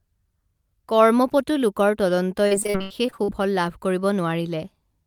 কৰ্মপটু লোকৰ তদন্তই যে বিশেষ সুফল লাভ কৰিব লোৱাৰিলে